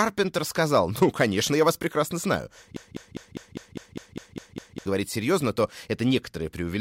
Карпентер сказал, «Ну, конечно, я вас прекрасно знаю. Я говорить серьезно, то это некоторое